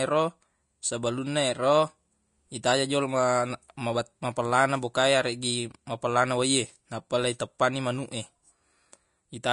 ero sebelunna ero itajeng joloq ma- mabet- mapellana boka e yareggi mapellana wai e nappa leiteppang manuq e itajeng